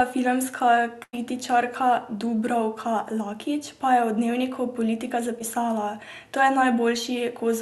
filmska kritičarka Dubravka Lakić pa je v dnevniku Politika zapisala: "To je najboljši